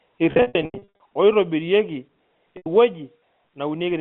Irreteni ooitobirieki ewueji naunieki